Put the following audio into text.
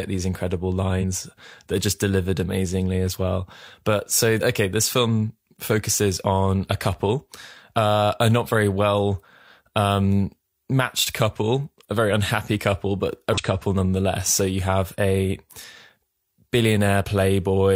get these incredible lines that are just delivered amazingly as well. But so, okay, this film focuses on a couple, uh, a not very well um, matched couple, a very unhappy couple, but a rich couple nonetheless. So you have a billionaire playboy,